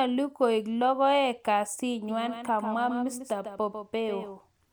�Nyalu koi logoeek kasinywan ,� kamwa mr.Popmpeo